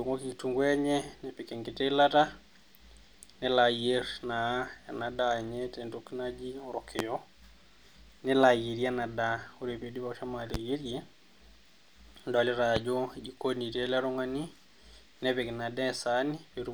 kitunkuu enye nepik enkiti iilata nelo ayier naa enadaa enye neloayierie ena daa ore peidip ateyierie idolita ajo jikoni etii ele tung'ani nepik eseani peetumoki